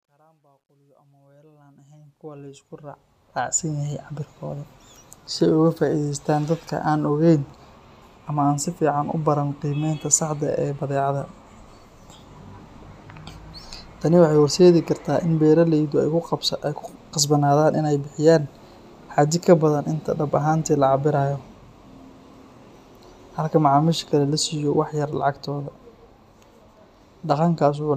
karaan baaquliyo ama weelal aan ahayn kuwa la isku raacsan yahay cabbirkooda, si ay uga faa'iidaystaan dadka aan ogayn ama aan si fiican u baran qiimeynta saxda ah ee badeecada. Tani waxay horseedi kartaa in beeraleydu ay ku qasbanaadaan inay bixiyaan xaddi ka badan inta dhab ahaantii la cabbirayo, halka macaamiisha kale la siiyo wax ka yar lacagtooda. Dhaqankaas wuxuu